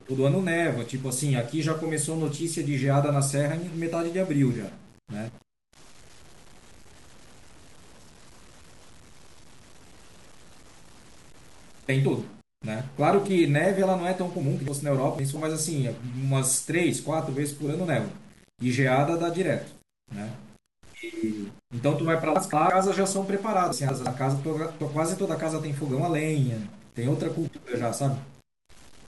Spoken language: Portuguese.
todo ano neva, tipo assim, aqui já começou notícia de geada na serra em metade de abril já, né? Tem tudo, né? Claro que neve ela não é tão comum, que nem se fosse na Europa, mas assim, umas três, quatro vezes por ano neva. E geada dá direto, né? E- então tu vai para lá, as casas já são preparadas, assim, a casa toda, to- quase toda casa tem fogão a lenha, tem outra cultura já, sabe?